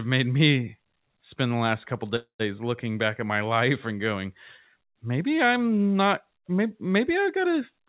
of made me spend the last couple days looking back at my life and going, maybe I'm not. Maybe, maybe I gotta